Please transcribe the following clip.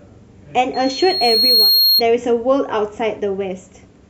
and assured everyone there is a world outside the west